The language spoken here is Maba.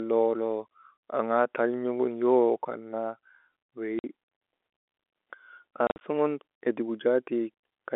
loo loo aŋaa tal n̰ogun yowoo kan naa weyi. Aasuŋun edigu jaa tii kay